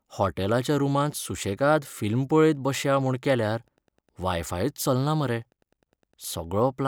हॉटेलाच्या रुमांत सुशेगाद फिल्म पळयत बशया म्हूण केल्यार वायफायच चलना मरे. सगळो